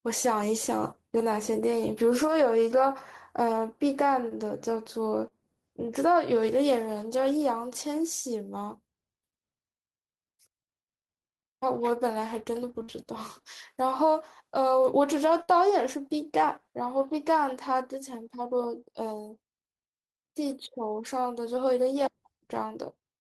我想一想有哪些电影，比如说有一个呃 B 站的叫做，你知道有一个演员叫易烊千玺吗？啊，我本来还真的不知道，然后呃，我只知道导演是毕赣，然后毕赣他之前拍过嗯、呃地球上的最后一个夜晚这样的，